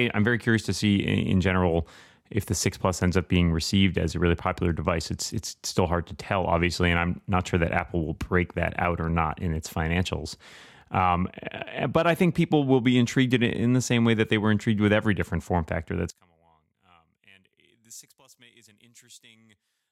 I, i'm very curious to see in, in general if the 6 plus ends up being received as a really popular device it's it's still hard to tell obviously and i'm not sure that apple will break that out or not in its financials um, eh, but I think people will be intrigued in, in, the same way that they were intrigued with every different form factor that's come along. Um, and eh, the six plus is an interesting,